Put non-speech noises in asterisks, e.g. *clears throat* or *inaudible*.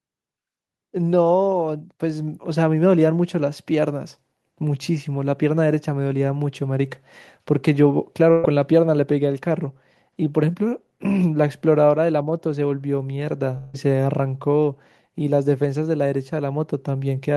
No, pues, o sea, a mí me dolían mucho las piernas, muchísimo. La pierna derecha me dolía mucho, marica, porque yo, claro, con la pierna le pegué al carro. Y por ejemplo, *clears throat* la exploradora de la moto se volvió mierda, pues se arrancó y las defensas de la derecha de la moto también